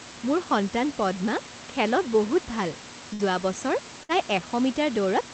মোৰ সন্তান পদ্মা খেলত বহুত ভাল। যোৱা বছৰ তাই এশ মিটাৰ দৌৰত